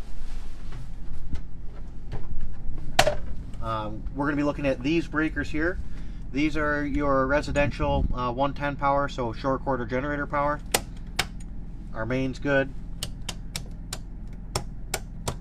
see. Um, we're going to be looking at these breakers here. These are your residential uh, 110 power, so short quarter generator power. Our main's good.